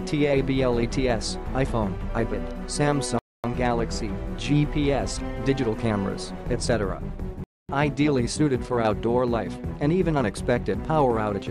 TABLETS, iPhone, iPad, Samsung Galaxy, GPS, digital cameras, etc. Ideally suited for outdoor life and even unexpected power outages.